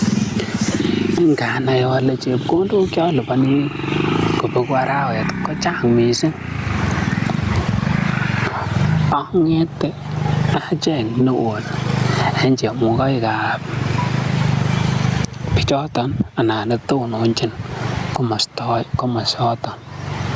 Nganai ole chepkondok che oliboni ngobegu arawet kochang' mising ang'ete acheng ne won en chemogoik ab bichoto anan ne tononjin komosoton ak